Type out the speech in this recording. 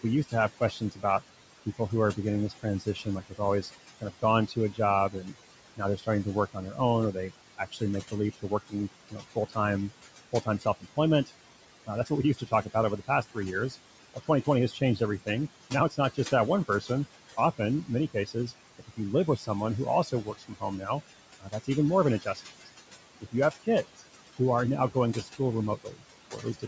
we used to have questions about people who are beginning this transition, like they've always kind of gone to a job and now they're starting to work on their own, or they actually make the leap to working, you know, full time, full time self employment. Uh, that's what we used to talk about over the past three years. Well, 2020 has changed everything. Now it's not just that one person. Often, many cases, like if you live with someone who also works from home now, uh, that's even more of an adjustment if you have kids who are now going to school remotely, or at least